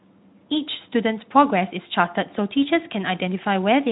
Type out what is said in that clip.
each student's progress is charted so teachers can identify where they are